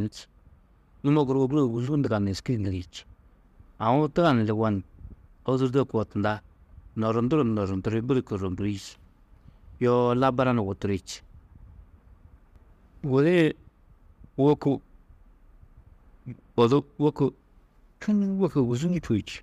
či. Numo guru ôbure ôguzuu nduganu êski di ŋgiri či, aũ tuganu liwo ni ôsurdo koo tunda norrunduru ni norrundiri, budi kôrrombiri či, yoo labara ni wuturi či. Gudi-ĩ wôku odu wôku wôku ôguzuu čûo či,